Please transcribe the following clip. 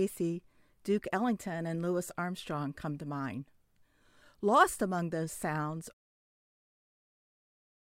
Basie, Duke Ellington, and Louis Armstrong come to mind. Lost among those sounds are the World War II bands